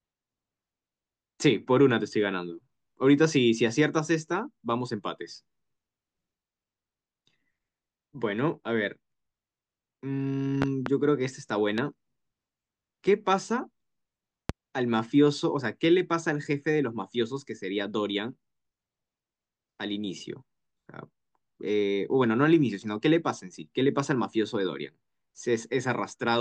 Sí, por una te estoy ganando. Ahorita si, si aciertas esta, vamos empates. Bueno, a ver. mm, yo creo que esta está buena. ¿Qué pasa al mafioso? O sea, ¿qué le pasa al jefe de los mafiosos, que sería Dorian? al inicio. O sea, eh, o bueno, no al inicio, sino qué le pasa en sí, qué le pasa al mafioso de Dorian. Se es, es arrastrado,